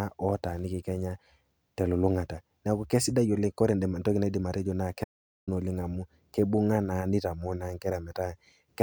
otaaniki kenya, te elulung'ata, neaku kesidai oleng, kore entoki naidim atejo naa naa amu keibung'a naa neitamoo naa inkera metaa